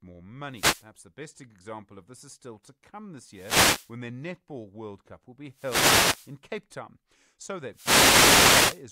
more money. Perhaps the best example of this is still to come this year when the Netball World Cup will be held in Cape Town. So then, how and why is